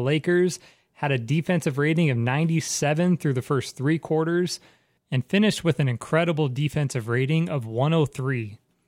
Lakers, had a defensive rating of 97 through the first three quarters, and finished with an incredible defensive rating of 103.